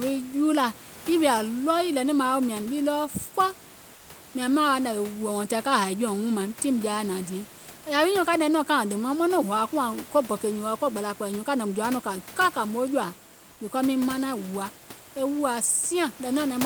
wi juulȧ, yìwìȧ ɗɔɔ yii nȧȧŋ nɔŋ maŋ wa woò mìàŋ julɔfɔ mìȧŋ maȧŋ wa nȧwèè wùò until ka hȧì jɔ̀ùŋ wùùmaim, tiŋ jaa yaȧ nȧaŋ sùȧ, yàwi nyùùŋ kȧìŋ nɛ e nɔ̀ŋ kȧàìŋ dòmaŋ ka nɔŋ yɛmɛ̀ maŋ hòȧ kùȧŋ ko bɔ̀kè nyùùŋ ɔ̀ɔ̀ ko gbȧlȧ kɔ̀ì nyùùŋ kȧȧìŋ nɛ mùŋ jɔ̀àa nɔŋ kà ka kȧ moo jòà, because miŋ manȧŋ wùa, e wùa siȧŋ, nȧȧŋ nɔŋ ȧŋ naim